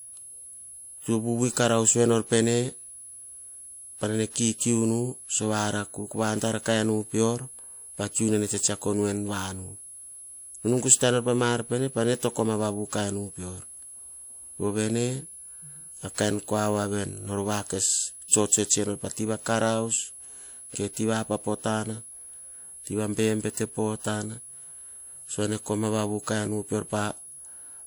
vuvui karus enor pene, sovane kiukiunu, sova arakuk. Va dar kiaenu pior. Pa kiu nene tse soveve totevavu kainu pior. Pa kiu nene tse tsako nou en vanu. Nugusata enor pama ar pene soveve tovevavu kainu pior. Povene a kainkua voane nor tsinor akuava karaus. Teva apapo tana tiva bebete potana. Sova ne koma vavu kainu pior pa